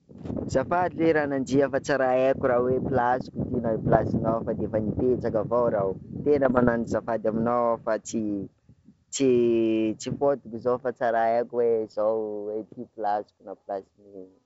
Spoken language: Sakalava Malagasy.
Azafady ley ranandria fa tsa raha haiko raha hoe plasiko ty na plasinao fa de fa nipetraka avao r'aho, tena manano azafady aminao aho fa tsy- fa tsy fôtiko zao fa tsa raha haiko hoe zao, hoe ity plasiko na plasin'ia